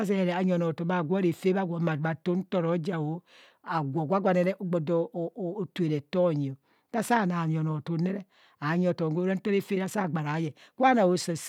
zeree anyi onoo tum aagwo refe bho agwo ma gba tun nto roo ja o, agwo gwagwane re ogbọ o twe reto onyio, nta saa na anyi onoo tum re, anyi otum re ara nta refe asaa gbara yee, ku bha na o saa